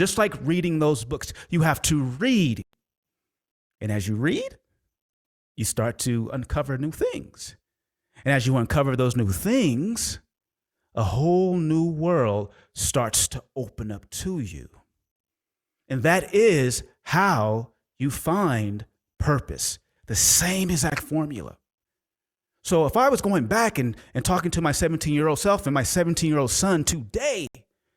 Just like reading those books, you have to read. And as you read, you start to uncover new things. And as you uncover those new things, a whole new world starts to open up to you. And that is how you find purpose, the same exact formula. So if I was going back and, and talking to my 17 year old self and my 17 year old son today,